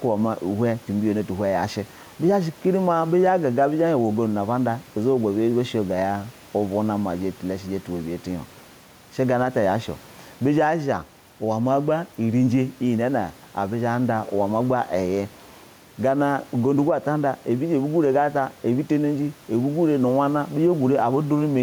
kuba ma tu binyano tu hin yashɛ bizhɛ shɛ kɛrɛ bagugo ya buzha shɛ bu shaga ya ɛlɛlɛ uvwnwna ilɛla shɛ jɛ tuwa biyɛ tiya a bizha zha uwa ma gba urinji abu zha banda ma gba uyz gana, uguda go ata da abutana jin ganata ahin duru